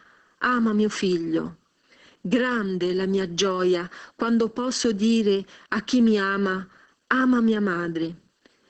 ama mio figlio. Grande la mia gioia quando posso dire a chi mi ama ama mia madre